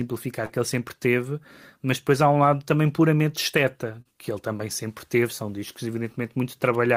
simplificar, que ele sempre teve, mas depois há um lado também puramente esteta, que ele também sempre teve, são discos evidentemente muito trabalhados